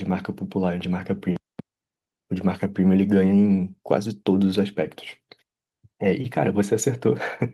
de marca popular ou de marca premium, o de marca premium ele ganha em quase todos os aspectos. É, e cara, você acertou.